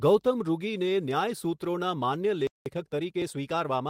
ગૌતમૠગીને ન્યાય સુત્રોના માન્ય લેખક તરીકે સ્વીકારવામાં